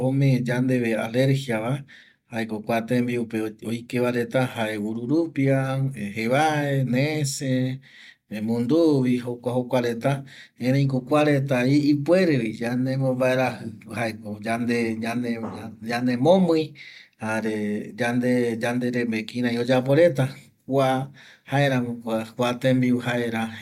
ome yande alergiava jaeko kua tembiupe oike varetra jae ururupia, jevae, nese, munduvi jokujokua reta ereiko kua reta ipuerevi yandembovaerajƚ jaeko yande ñanemomƚi jare yande rembe kirai oyapo reta kua jaeramoko kua tembiu jaera